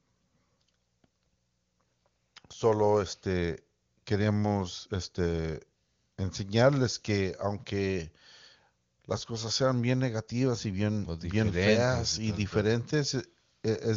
Solo este. Queremos este. Enseñarles que aunque las cosas sean bien negativas y bien, bien feas y, diferentes, eh, eh, es,